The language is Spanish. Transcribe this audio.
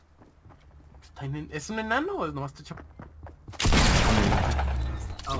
Está en... ¿Es un enano o es nomás tu Oh, ah,